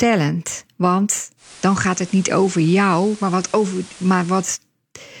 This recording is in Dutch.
geruststellend. Want dan gaat het niet over jou, maar wat, over, maar wat,